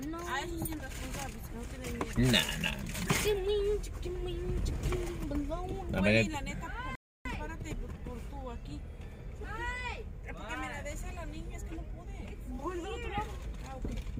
No, nah, no. Nah. Oye, la neta, compárate por tú aquí. Porque me la des a la niña, es que no pude. Voy al otro lado. Ah, ok.